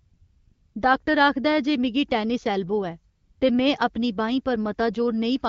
doctor आखदा ऐ जे मिगी टेनिस एल्बो ऐ ते में अपनी बाहीं पर मता जोर नेईं